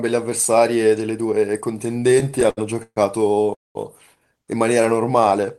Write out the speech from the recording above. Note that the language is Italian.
le avversarie delle due contendenti hanno giocato in maniera normale.